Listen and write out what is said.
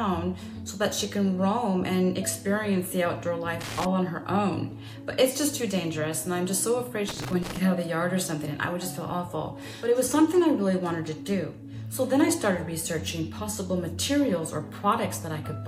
down so that she can roam and experience the outdoor life all on her own. But it's just too dangerous and I'm just so afraid she's going to get out of the yard or something and I would just feel awful. But it was something I really wanted to do. So then I started researching possible materials or products that I could